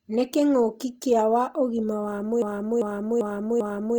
Nĩ kĩng'ũki kĩa wa ũgima wa mwĩrĩ